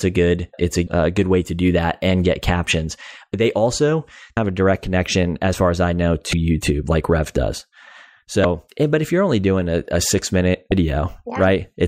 a good it's a uh, good way to do that and get captions. They also have a direct connection as far as I know to YouTube like Rev does. So, but if you're only doing a, a six minute video, yeah. right?